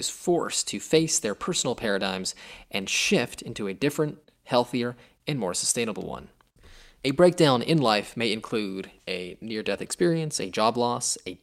is forced to face their personal paradigms and shift into a different, healthier, and more sustainable one. A breakdown in life may include a near death experience, a job loss, a